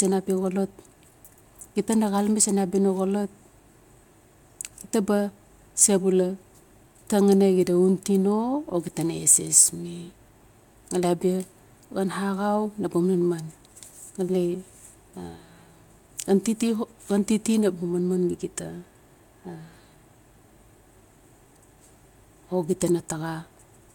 sin abia xolot gita ba sebula tataxina xida untino o gita na eses mi, ngali abia xan axau naba manman ngali a xan titi xan titi o gita na taxa